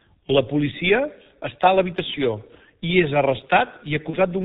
La policia està a l'habitació i és arrestat i acusat d'un